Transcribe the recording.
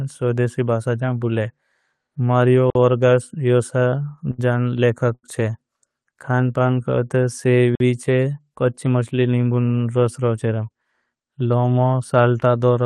स्वाधेशी भासा जान बुले वर्गास योसा जान लेखाक। छे पान करते सेवी चे कच्ची मशली निम्बुन रस्रोचरम साल्टा दोरो।